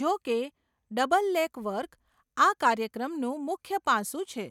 જોકે, double leg work આ કાર્યક્રમનું મુખ્ય પાસું છે.